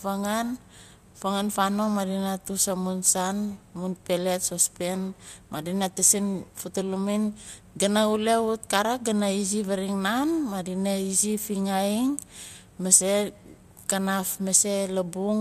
vangan, fangan fanong madina tus amun saan pelet, saucepan madina taasin fatelemin gana wulewut karik gana izi varing nan madina izi fingaai mase kanaf mase labung